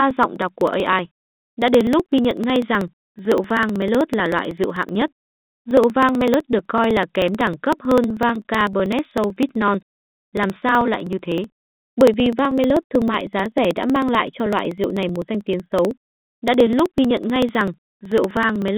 giọng đọc của AI. Đã đến lúc ghi nhận ngay rằng rượu vang Melos là loại rượu hạng nhất. Rượu vang Melos được coi là kém đẳng cấp hơn vang Cabernet Sauvignon. Làm sao lại như thế? Bởi vì vang Melos thương mại giá rẻ đã mang lại cho loại rượu này một danh tiếng xấu. Đã đến lúc ghi nhận ngay rằng rượu vang Melos